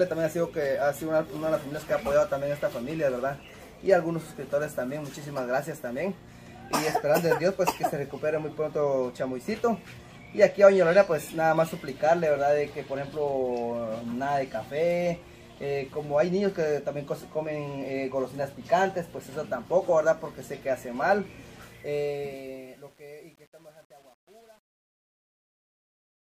también ha sido, que, ha sido una, de las familias que ha apoyado también a esta familia, ¿verdad? Y algunos suscriptores también, muchísimas gracias también. Y esperando en Dios pues que se recupere muy pronto Chamuicito. Y aquí a doña Lorena pues nada más suplicarle, ¿verdad? De que por ejemplo nada de café, eh, como hay niños que también comen eh, golosinas picantes, pues eso tampoco, ¿verdad? Porque sé que hace mal. Eh, lo que, y que estamos bastante agua pura, porque eso también es muy importante,